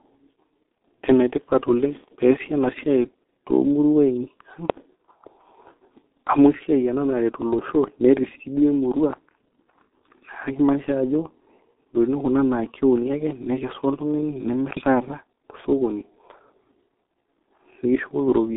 Enetipat oleng teneasi enasiai tomuruan ang amu esiai ena naret olosho nerer emurua nakimaanisha ajo ntokitin kuna na keuni ake nekesuni nimir oltungani tosokoni nikishukoki